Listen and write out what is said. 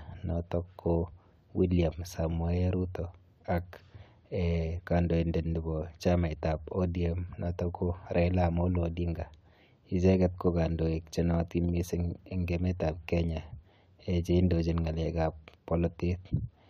noto ko William Samoei Ruto ak eh kandoindet nepo chamaitap ODM noto ko Raila Amolo Odinga. Icheket ko kandoik chenootin mising eng emetap Kenya eh cheindochin ng'alekap bolotet.